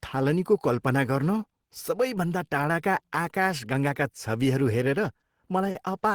थालनीको कल्पना गर्न सबैभन्दा टाढाका आकाशगङ्गाका छविहरू हेरेर मलाई